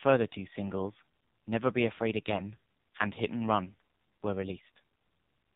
further two singles, "Never Be Afraid Again" and "Hit 'n Run" were released.